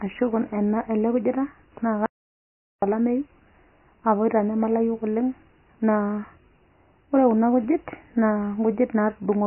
arashu aa ele kujita naa alameyu apa itanyamala yiok oleng',ore kuna kujit naa kedung'i